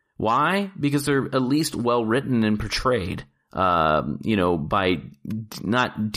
Why? Because they're at least well written and portrayed. Uh, you know, by not